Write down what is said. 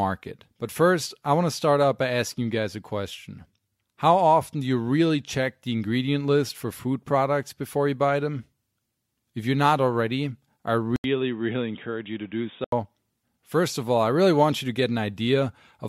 market. But first, I want to start out by asking you guys a question. How often do you really check the ingredient list for food products before you buy them? If you're not already, I really, really encourage you to do so. First of all, I really want you to get an idea of